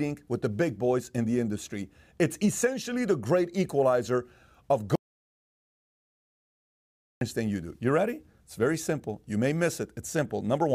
with the big boys in the industry. It's essentially the great equalizer of going experience than you do. You ready? It's very simple. You may miss it. It's simple. Number